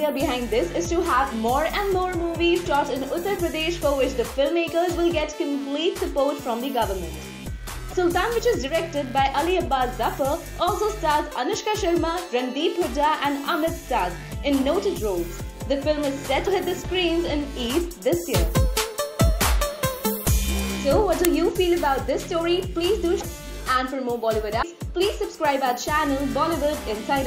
behind this is to have more and more movies shot in Uttar Pradesh for which the filmmakers will get complete support from the government. Sultan, which is directed by Ali Abbas Zafar, also stars Anushka Sharma, Randeep Hooda and Amit Sadh in noted roles. The film is set hit the screens in Eid this year. So what do you feel about this story? Please do And for more Bollywood updates, please subscribe our channel Bollywood Inside